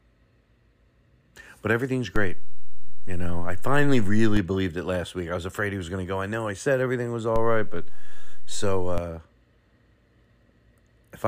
but everything's great. You know, I finally really believed it last week. I was afraid he was going to go. I know I said everything was all right, but so uh, if